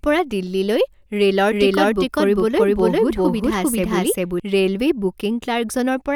পৰা দিল্লীলৈ ৰে'লৰ টিকট বুক কৰিবলৈ বহুত সুবিধা আছে বুলি ৰে'লৱে বুকিং ক্লাৰ্কজনৰ